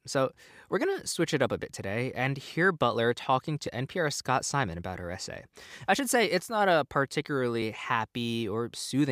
So, we're going to switch it up a bit today and hear Butler talking to NPR's Scott Simon about her essay. I should say it's not a particularly happy or soothing